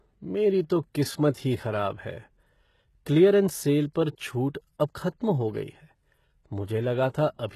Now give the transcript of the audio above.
मेरी तो किस्मत ही खराब है। क्लीयरेंस सेल पर छूट अब खत्म हो गई है। मुझे लगा था अभी